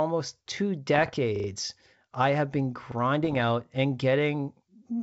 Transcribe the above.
almost two decades, I have been grinding out and getting,